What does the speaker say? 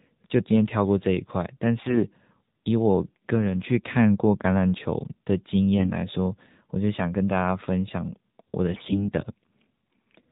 就今天跳过这一块。但是以我个人去看过橄榄球的经验来说，我是想跟大家分享我的心得。